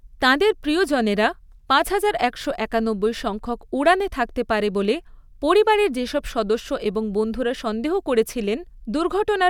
তাঁদের প্রিয়জনেরা পাঁচহাজার একশো একানব্বই সংখ্যক উড়ানে থাকতে পারে বলে পরিবারের যেসব সদস্য এবং বন্ধুরা সন্দেহ করেছিলেন, দুর্ঘটনার